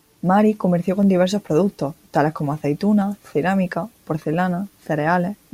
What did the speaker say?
Mari comerció con diversos productos, tales como aceitunas, cerámica, porcelana, cereales,